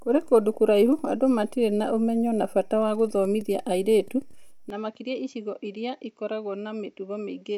Kũrĩ kũndũ kũraihu andũ matirĩ na ũmenyo na bata wa gũthomithia airĩtu, na makĩria icigo-inĩ iria ikoragwo na mĩtugo mĩingĩ